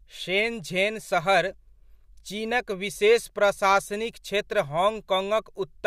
Shenzhen सहर, चीनक विशेष प्रशासनिक क्षेत्र हॉङ्गकॉङ्गक